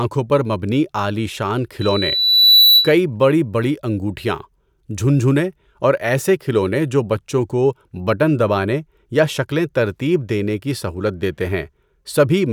آنکھوں پر مبنی عالیشان کھلونے، کئی بڑی بڑی انگوٹھیاں، جھنجھنے اور ایسے کھلونے جو بچوں کو بٹن دبانے یا شکلیں ترتیب دینے کی سہولت دیتے ہیں، سبھی